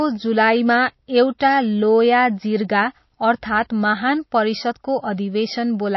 जुलाईमा, एउटा लोया जिर्गा अर्थात् महान परिषदको अधिवेशन